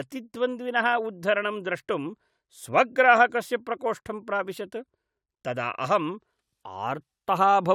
प्रतिद्वन्द्विनः उद्धरणं द्रष्टुं स्वग्राहकस्य प्रकोष्ठं प्राविशत् तदा अहं आर्तः